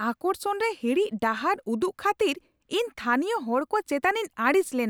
ᱟᱠᱚᱨᱥᱚᱱ ᱨᱮ ᱦᱤᱲᱤᱡ ᱰᱟᱦᱟᱨ ᱩᱫᱩᱜ ᱠᱷᱟᱹᱛᱤᱨ ᱤᱧ ᱛᱷᱟᱹᱱᱤᱭᱚ ᱦᱚᱲ ᱠᱚ ᱪᱮᱛᱟᱱᱤᱧ ᱟᱹᱲᱤᱥ ᱞᱮᱱᱟ